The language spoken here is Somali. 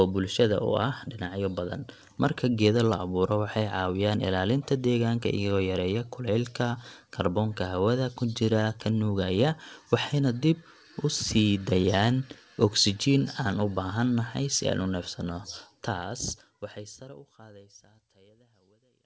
bulshada u ah dhinacyo badan. Marka geedo la abuuro, waxay caawiyaan ilaalinta deegaanka iyagoo yareeya kuleylka, kaarboonka hawada ku jira ka nuugaya, waxayna dib u sii daayaan ogsajiin aan u baahan nahay si aan u neefsanno. Taas waxay sare u qaadaysaa tayada hawada iyo